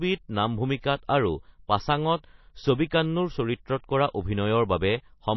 ছবিত নামভূমিকাত আৰু পাছাঙত ছ’বিকান্নুৰ চৰিত্ৰত কৰা অভিনয়ৰ বাবে